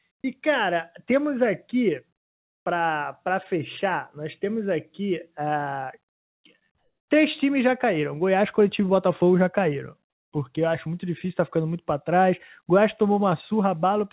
E, cara, temos aqui, para fechar, nós temos aqui uh, três times já caíram: Goiás, Coletivo e Botafogo já caíram. Porque eu acho muito difícil, está ficando muito para trás. Goiás tomou uma surra, bala